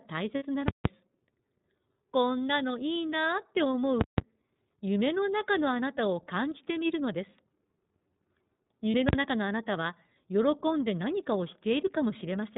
大切なのす。こんなのいいなって思夢の中のあなたを感じてみるのです。夢の中のあなたは喜んで何かをしているかもしれませ